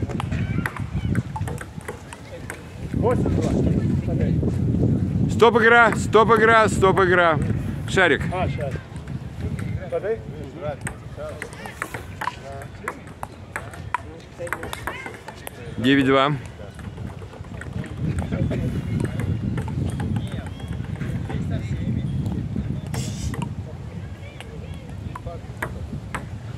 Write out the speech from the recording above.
8-2. Стоп игра, стоп игра, стоп игра. Шарик. А, шарик. Подай. Девять два.